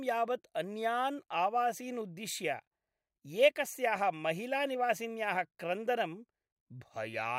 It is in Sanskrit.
यावत् अन्यान् आवासीन् उद्दिश्य एकस्याः महिलानिवासिन्याः क्रन्दनं भयानकम्